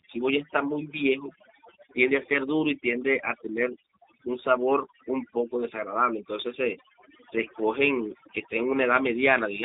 chivo ya está muy viejo, tiende a ser duro y tiende a tener un sabor un poco desagradable, entonces se, se escogen que estén en una edad mediana,